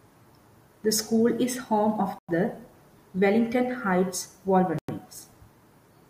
The school is home of the "Wellington Heights Wolverines".